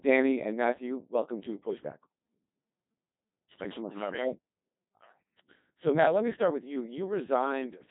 Danny and Matthew, welcome to Pushback. Thanks so much for having me. So, Matt, let me start with you. You resigned